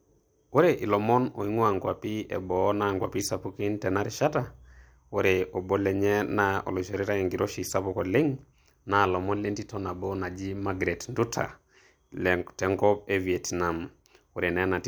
ore ilomon oing'uaa inkuapi eboo naa nkuapi sapukin tena rishata, ore obo lenye naa oloishoritae enkiroshi sapukin oleng, naa ilmon le ntito nabo naji magret nduta, te nkop e vietnam. ore aa ena